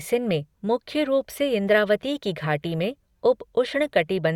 basin में, मुख्य रूप से इंद्रावती की घाटी में, उप उष्णकटिबंधीय,